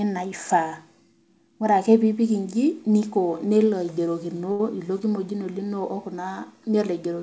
naifaa, ore ake piipik inji niko, nelo aigerokino ilo kimojino lino o kunaa, nelo aigerokino